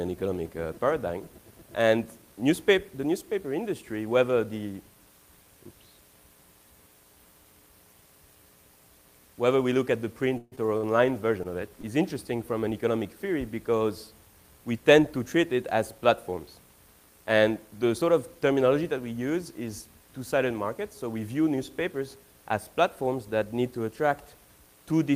an economic uh, paradigm. And newspaper, the newspaper industry, whether the oops, whether we look at the print or online version of it, is interesting from an economic theory because we tend to treat it as platforms. And the sort of terminology that we use is two-sided markets. So we view newspapers as platforms that need to attract two